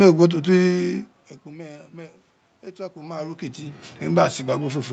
méé ro gin o twi ekpo méé ren éé twe kpo maaru kiti temi gha loke